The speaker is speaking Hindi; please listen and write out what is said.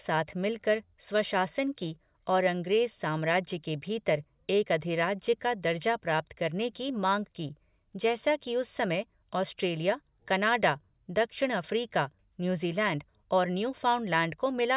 साथ मिलकर स्वशासन की और अंग्रेज साम्राज्य के भीतर एक अधिराज्य का दर्जा प्राप्त करने की माँग की, जैसा कि उस समय ऑस्ट्रेलिया, कनाडा, दक्षिण अफ्रीका, न्यूज़ीलैण्ड और न्यूफाउंडलैंण्ड को मिला